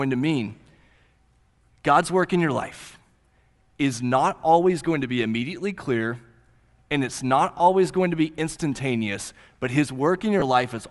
to mean. God's work in your life is not always going to be immediately clear and it's not always going to be instantaneous, but His work in your life is